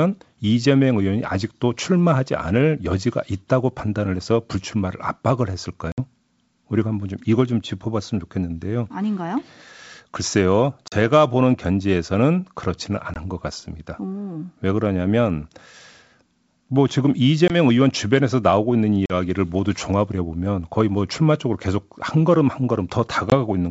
이재명 의원이 아직도 출마하지 않을 여지가 있다고 판단을 해서 불출마를 압박을 했을까요? 우리가 한번 좀 이걸 좀 짚어봤으면 좋겠는데요. 아닌가요? 글쎄요, 제가 보는 견지에서는 그렇지는 않은 것 같습니다. 오. 왜 그러냐면 뭐 지금 이재명 의원 주변에서 나오고 있는 이야기를 모두 종합을 해보면 거의 뭐 출마 쪽으로 계속 한 걸음 한 걸음 더 다가가고 있는